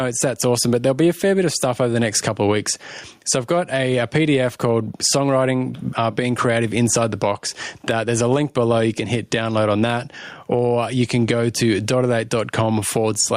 notes, that's awesome. But there'll be a fair bit of stuff over the next couple of weeks. So I've got a, a PDF called "Songwriting: uh, Being Creative Inside the Box." That there's a link below. You can hit download on that or you can go to com forward